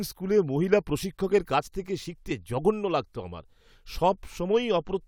স্কুলে মহিলা প্রশিক্ষকের কাছ থেকে শিখতে জঘন্য লাগত আমার। সবসময়ই অপ্রত্যাশিত